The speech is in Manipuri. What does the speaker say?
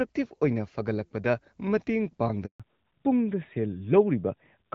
ꯀꯟꯁꯇ꯭ꯔꯛꯇꯤꯕ ꯑꯣꯏꯅ ꯐꯒꯠꯂꯛꯄꯗ ꯃꯇꯦꯡ ꯄꯥꯡꯗꯅ ꯄꯨꯡꯗ ꯁꯦꯜ ꯂꯧꯔꯤꯕ